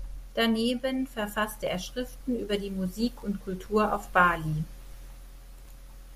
Daneben verfasste er Schriften über die Musik und Kultur auf Bali.